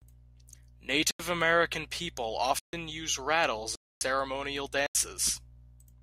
Native American people often use rattles ceremonial dances.